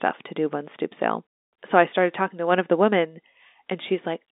stuff to do one stoop sale so I started talking to one of the women, and she's like